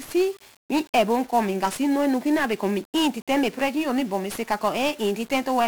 wi ɛbo kɔ̃ nga si nornu-kuni wa be kɔ̃ in tite tnah puto-ɛif baa oso ɛka